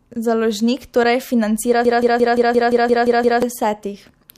Založnik torej financira desetih.